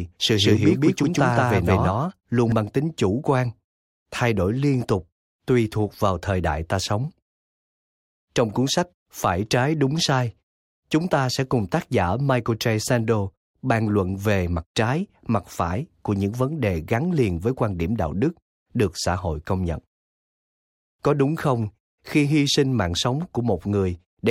sự hiểu biết của chúng ta về nó luôn mang tính chủ quan thay đổi liên tục tùy thuộc vào thời đại ta sống trong cuốn sách phải trái đúng sai chúng ta sẽ cùng tác giả michael j sandel bàn luận về mặt trái mặt phải của những vấn đề gắn liền với quan điểm đạo đức được xã hội công nhận có đúng không khi hy sinh mạng sống của một người để